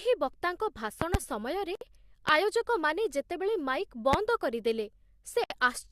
ବକ୍ତାଙ୍କ ଭାଷଣ ସମୟରେ ଆୟୋଜକମାନେ ଯେତେବେଳେ ମାଇକ୍ ବନ୍ଦ କରିଦେଲେ ସେ